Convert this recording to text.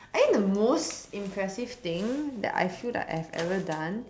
I think the most impressive thing that I feel that I've ever done